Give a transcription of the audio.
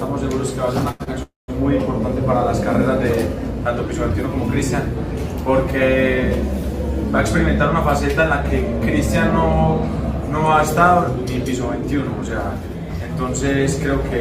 estamos seguros que va a ser una canción muy importante para las carreras de tanto Piso 21 como Cristian, porque va a experimentar una faceta en la que Cristian no, ha estado ni piso 21, o sea, entonces creo que